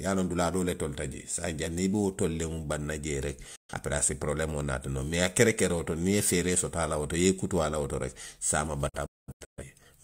i ye a loŋ dulaa doo le tolita jee, saatiŋ janniŋ i be wo tolliŋo banna jee reki, aperee a si porobuleemoo naati noo. Mee a kerekeroo to niŋ i ye feeree soto a la woto, i ye i kutu a la wo to reki, saama bataa buka tara jee.